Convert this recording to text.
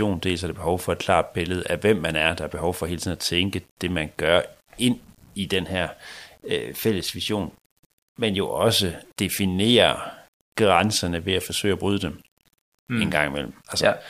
vision, dels er der behov for et klart billede af, hvem man er, der er behov for hele tiden at tænke det, man gør ind i den her øh, fælles vision, men jo også definere grænserne ved at forsøge at bryde dem mm. en gang imellem. Altså ja.